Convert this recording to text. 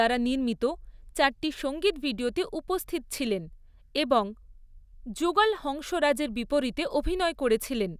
দ্বারা নির্মিত চারটি সঙ্গিত ভিডিওতে উপস্থিত ছিলেন এবং জুগল হংসরাজের বিপরীতে অভিনয় করেছিলেন।